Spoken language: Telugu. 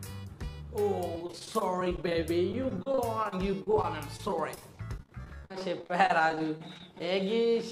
Oh, sorry, baby. You go on, you go on, I'm sorry. చెప్పా రాజు ఏగి